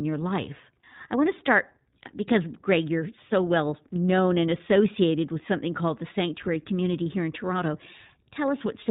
your life. I want to start because, Greg, you're so well known and associated with something called the Sanctuary Community here in Toronto. Tell us what